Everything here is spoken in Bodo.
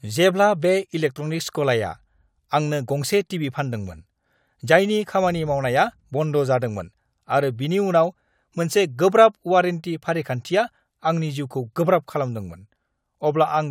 जेब्ला बे इलेक्ट्रनिक्स गलाया आंनो गंसे टीवी फानदोंमोन, जायनि खामानि मावनाया बन्द जादोंमोन आरो बिनि उनाव मोनसे गोब्राब वारेन्टी-फारिखान्थिआ आंनि जिउखौ गोब्राब खालामदोंमोन, अब्ला आं